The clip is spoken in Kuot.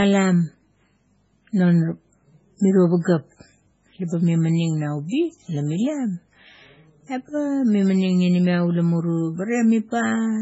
bulalam non miro pagap. Leba mimanim nau ubi la miliam, eba mimanim ninimiap ula muru. Ba temiba ba